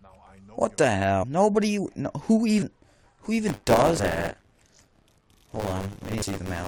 What the hell? Nobody, no, who even, who even does that? Hold on, we need see the